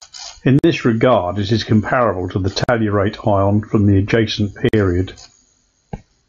In this regard it is comparable to the tellurate ion from the adjacent period.